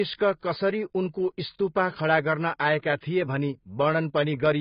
कनिष्क कसरी उनको स्तूपा खडा गर्न आएका थिए भनी वर्णन पनि